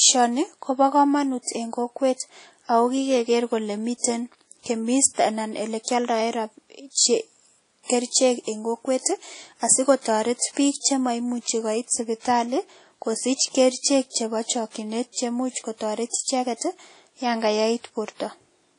Boishoni kobo komunut en kokwet ako kikeker kole miten chemist anan olekyoldoen kerchek en kokwet asikotoret piik chemoimuchi koit sipitali kosich kerichek chepo chokyinet chemuch kotoret icheget yan kayait borto.